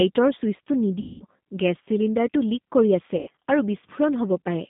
লাইটৰ চুইচটো নিদিব। গেছ চিলিণ্ডাৰটো লিক কৰি আছে আৰু বিস্ফোৰণ হ'ব পাৰে।